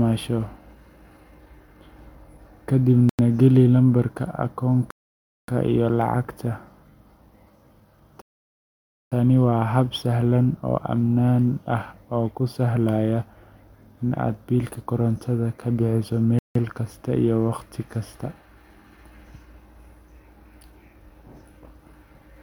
isticmaasho prepaid tokens, kadibna geli lambarka akoonka iyo lacagta. Tani waa hab sahlan oo ammaan ah oo kuu sahlaya in aad biilka korontada ka bixiso meel kasta iyo waqti kasta.